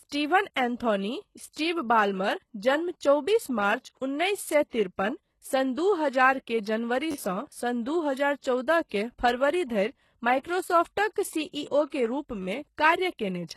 Steven Anthony Steve Ballmer, जन्म चौबिस मार्च उन्नैस सए तिरपन, सन् दू हजार के जनवरीसँ सन् दू हजार चौदह के फरबरी धरि माइक्रोसफ्टक सिइओक रुपमे कार्य कयने